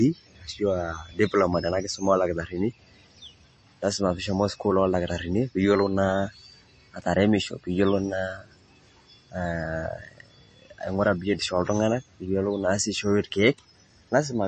ashu a diploma tenakisuma oldakitarrini, lasima peshomo sukuul oldakitarrini piyiolou naa ataremisho, piyiolou naa ah aing'ura biotisho oltung'anak, piyiolou na si aishooi irkeek. Lasima